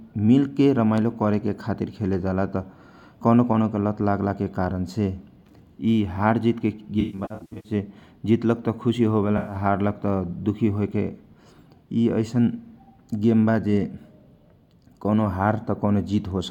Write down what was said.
सब मिलकर रमाइलो खातिर खेले जाला त कौनो कौनो लत लागला के कारण से खेले जाला यि मे कौनो हारलक त दुखी होवेला कौनो जितलक खुसी होवेला जैसन हारजित के